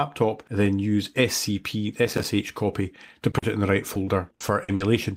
laptop and then use SCP, SSH copy to put it in the right folder for emulation.